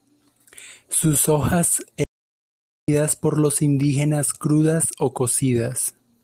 Sus hojas consumidas por los indígenas crudas o cocidas.